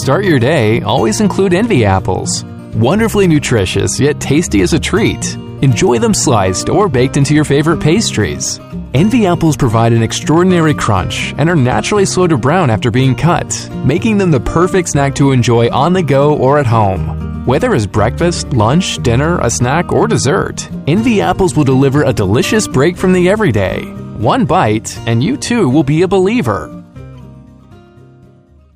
start your day always include envy apples. Wonderfully nutritious, yet tasty as a treat. Enjoy them sliced or baked into your favorite pastries. Envy apples provide an extraordinary crunch and are naturally slow to brown after being cut, making them the perfect snack to enjoy on the go or at home. Whether as breakfast, lunch, dinner, a snack, or dessert, Envy apples will deliver a delicious break from the everyday. One bite, and you too will be a believer.